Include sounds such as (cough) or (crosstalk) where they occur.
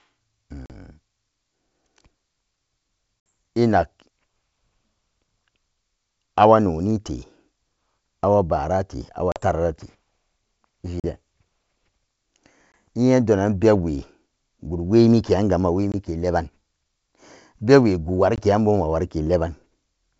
(hesitation) inag hawa noni (unintelligible) hawa bara hawa tarate wigan ne donan nnyedonan bebwe gu wemi keranga nma wemike leban bebwe gu warikeranbo nma warike leban